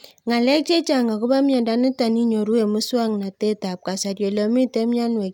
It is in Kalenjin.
Ng'alek chechang' akopo miondo nitok inyoru eng' muswog'natet ab kasari ole mito mianwek